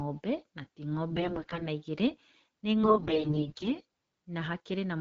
ngombe, na ti ngombe ĩmwe kana igĩrĩ, nĩ ngombe nyingĩ, na hakĩrĩ na